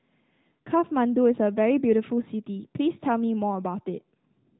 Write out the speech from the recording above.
Kathmandu is a very beautiful city please tell me more about it